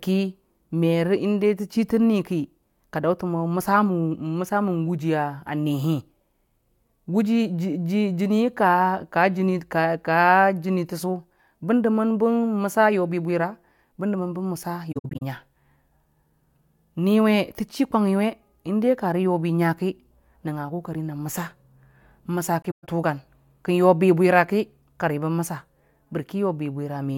bərki merə dai indai tə ci tən ni ki ka dautənwe məsa mən nməsam gʊji a nihi guji jəni ka kaa jəni təsu bən dəmən bən məsa yobi nga bən dəma məsa yo bwira niwe tʊ chi kwangngi we indai karə yobi nga ki nəngnga nən məsa, məsa ki ba təgan ki yobi bwira ki kari bən məsa borki yobi bwira me